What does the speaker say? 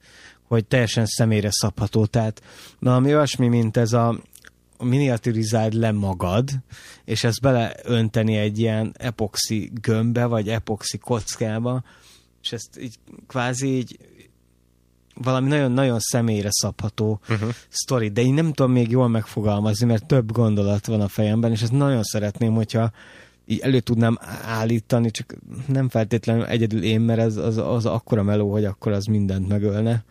hogy teljesen személyre szabható. Tehát na, ami olyasmi, mint ez a, miniaturizáld le magad, és ezt beleönteni egy ilyen epoxi gömbbe, vagy epoxi kockába, és ezt így kvázi így valami nagyon-nagyon személyre szabható uh-huh. sztori, de én nem tudom még jól megfogalmazni, mert több gondolat van a fejemben, és ezt nagyon szeretném, hogyha így elő tudnám állítani, csak nem feltétlenül egyedül én, mert ez az, az akkora meló, hogy akkor az mindent megölne.